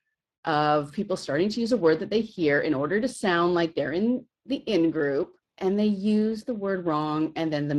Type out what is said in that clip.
of people starting to use a word that they hear in order to sound like they're in the in group and they use the word wrong. And then the